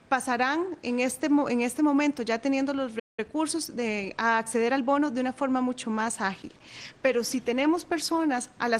pasarán en este, en este momento, ya teniendo los recursos, a acceder al bono de una forma mucho más ágil. Pero si tenemos personas a las